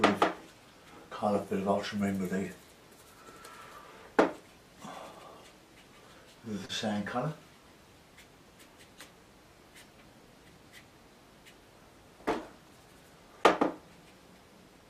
of Welsh Remedy with the same colour.